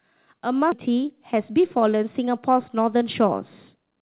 a mussel calamity has befallen Singapore's northern shores